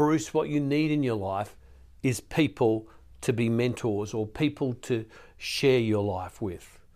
Bruce, what you need in your life is people to be mentors or people to share your life with.